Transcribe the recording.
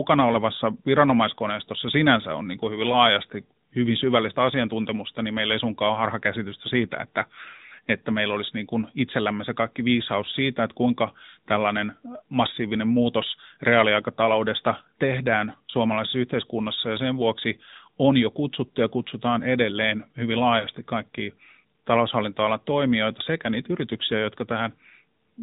mukana olevassa viranomaiskoneistossa sinänsä on niin kuin hyvin laajasti hyvin syvällistä asiantuntemusta, niin meillä ei sunkaan ole harhakäsitystä siitä, että, että meillä olisi niin kuin itsellämme se kaikki viisaus siitä, että kuinka tällainen massiivinen muutos reaaliaikataloudesta tehdään suomalaisessa yhteiskunnassa ja sen vuoksi on jo kutsuttu ja kutsutaan edelleen hyvin laajasti kaikki taloushallintoalan toimijoita sekä niitä yrityksiä, jotka tähän